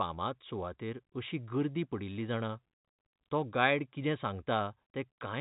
फामाद सुवातेर अशी गर्दी पडिल्ली जाणा, तो गायड कितें सांगता तें कांयच